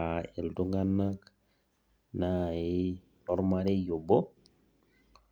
aa iltunganak nai lormarei obo